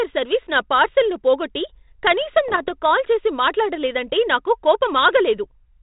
Service నా పార్శిల్ను పోగొట్టి, కనీసం నాతో కాల్ చేసి మాట్లాడలేదంటే నాకు కోపం ఆగలేదు.